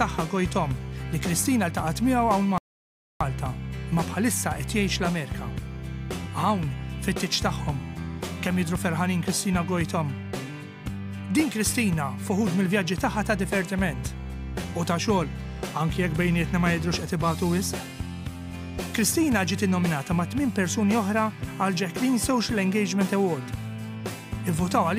tagħha gojtom li Kristina l-taqat miegħu hawn Malta, ma bħalissa qed jgħix l-Amerika hawn fit-tiċ tagħhom kemm jidru ferħanin Kristina Gojtom. Din Kristina fuħud mill-vjaġġi tagħha ta' divertiment u ta' xogħol anki jekk bejnietna ma jidrux qed ibatu wisq. Kristina ġiet innominata ma' tmien persuni oħra għal Jacqueline Social Engagement Award. Ivvotaw